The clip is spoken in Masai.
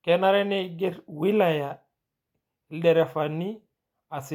Kenare neigerr wilaya lderefani